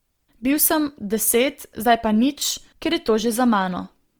Bil sem deset, zdaj pa nič, ker je to že za mano.